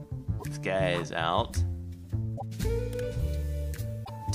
This guy is out.